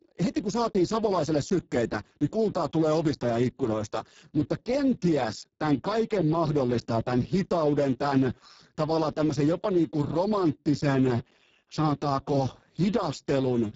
heti kun saatiin savolaiselle sykkeitä, niin kultaa tulee ovista ja ikkunoista. Mutta kenties tämän kaiken mahdollistaa, tämän hitauden, tämän tavallaan tämmöisen jopa niin kuin romanttisen, sanotaanko hidastelun,